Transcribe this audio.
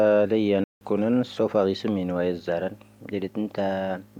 ⵍⴰⵢⴰⵏⴰⴽ ⴽoⵏⴰⵏ ⵙoⴼⴰ ⵍⵉⵙⴰ ⵎⵉⵏⵡⴰⵉⵙ ⵣⴰⵔⴰ ⵏⵉⵍⵉⵜ